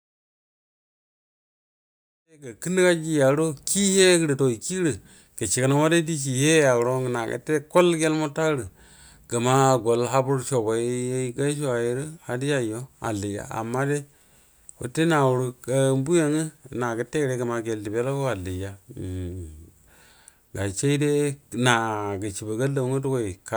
saide na ga be gaa kənna gajiya gmoro, dugwanə kiyi guərə gəcieji gənaw maday diecie he ya guəro nak gəte kol gəma gyvl mota gvre goil habər shobi ay gashia rə hadiya yu alliya, anna day wute naurə mbu yangə nake gəte gyol debella alliya ga saidə pə cəals a pallaw na dugway